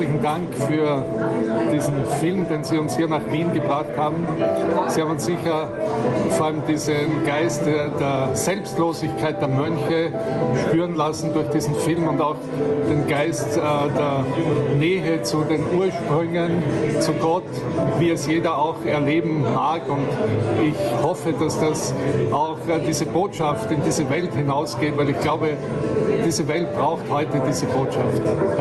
Dank für diesen Film, den Sie uns hier nach Wien gebracht haben. Sie haben uns sicher vor allem diesen Geist der Selbstlosigkeit der Mönche spüren lassen durch diesen Film und auch den Geist äh, der Nähe zu den Ursprüngen, zu Gott, wie es jeder auch erleben mag. Und ich hoffe, dass das auch äh, diese Botschaft in diese Welt hinausgeht, weil ich glaube, diese Welt braucht heute diese Botschaft.